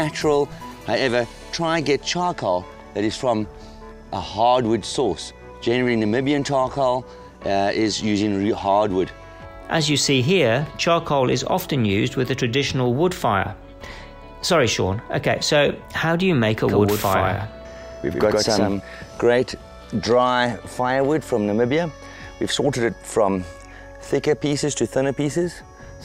natural. However, try and get charcoal that is from a hardwood source. Generally Namibian charcoal uh, is using hardwood. As you see here, charcoal is often used with a traditional wood fire Sorry, Shaun. Okay, so how do you make a wood fire? We've got some great dry firewood from Namibia. We've sorted it from thicker pieces to thinner pieces.